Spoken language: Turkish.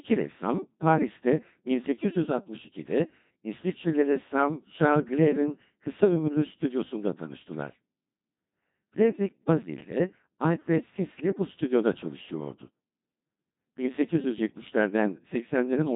İki ressam Paris'te 1862'de İsviçreli ressam Charles Glaire'in kısa ömürlü stüdyosunda tanıştılar. Frederick Bazil de Alfred Sisley bu stüdyoda çalışıyordu. 1870'lerden 80'lerin